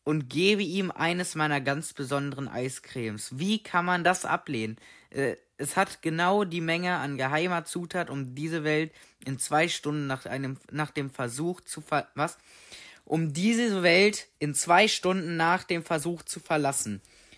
und gebe ihm eines meiner ganz besonderen Eiscremes. Wie kann man das ablehnen? Äh, es hat genau die Menge an geheimer Zutat, um diese Welt in zwei Stunden nach einem, nach dem Versuch zu ver, was? Um diese Welt in zwei Stunden nach dem Versuch zu verlassen.